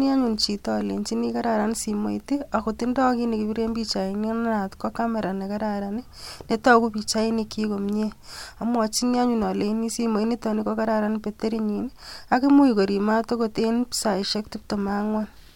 anyun chito alenjini kararan simoit aku tindoi kii ne kikuren pichaini nanat ko camera ne kararan, ne toku pichainikchi komie, amwochini aleini siminiton ko kararan batterinyin aku mui korib maat akot eng saishek tiptem ak ang'wan.